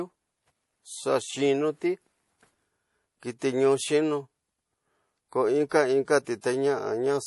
xa xiñuti, kiti ñu xiñu, ko inka, inka ti te ñaxa ñaxa